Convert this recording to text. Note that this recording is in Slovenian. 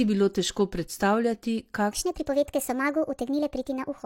bilo težko predstavljati, kakšne pripovedke so magu utegnile priti na uho.